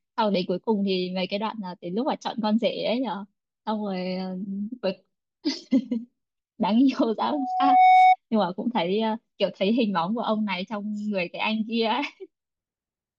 sau đấy cuối cùng thì mấy cái đoạn là đến lúc mà chọn con rể ấy nhở xong rồi ờ, cuối đáng yêu ra làm sao nhưng mà cũng thấy ờ, kiểu thấy hình bóng của ông này trong người cái anh kia ấy